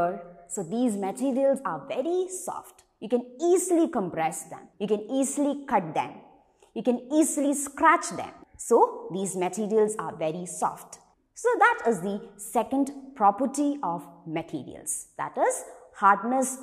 So these materials are very soft. You can easily compress them. You can easily cut them. You can easily scratch them. So these materials are very soft. So that is the second property of materials that is hardness